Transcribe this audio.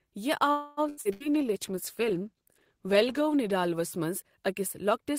یہِ آو سری یِنۍ لیٖچھمٕژ فِلم ویلگو نیڈالوَس منٛز أکِس لۄکٹِس